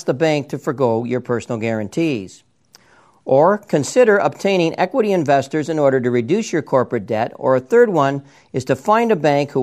the bank to forego your personal guarantees. Or consider obtaining equity investors in order to reduce your corporate debt. Or a third one is to find a bank who